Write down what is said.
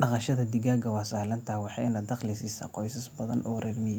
Dhaqashada digaaga waa sahlan tahay waxayna dakhli siisaa qoysas badan oo reer miyi